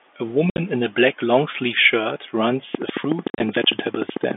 A woman in a black longsleeve shirt runs a fruit and vegetable stand.